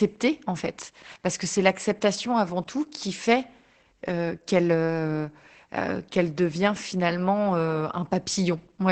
acceptée en fait parce que c'est l'acceptation avant tout qui fait qu'elle qu'elle devient finalement un papillon ouais